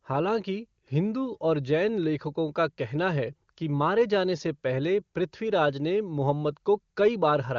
हालाँकि, हिंदू और जैन लेखकों का कहना है कि मारे जाने से पहले पृथ्वीराज़ ने मुहम्मद को कई बार